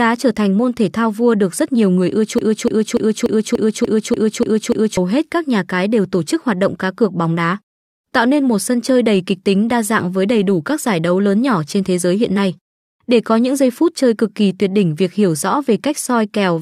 đá trở thành môn thể thao vua được rất nhiều người ưa chuộng hầu hết các nhà cái đều tổ chức hoạt động cá cược bóng đá, tạo nên một sân chơi đầy kịch tính đa dạng với đầy đủ các giải đấu lớn nhỏ trên thế giới hiện nay. Để có những giây phút chơi cực kỳ tuyệt đỉnh, việc hiểu rõ về cách soi kèo